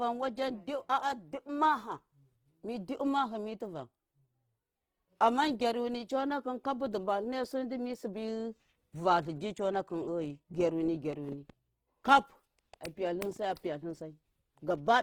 wajen diɓi maha mi tivan diɓi maha ama gyaryuni conakɨm kap a mbayasai. su ndɨ mi vatlɨ jeyi ji conanakɨn e yi gyaruni gyaruni kap a piya tlɨnsai a piya tlɨnsai gaba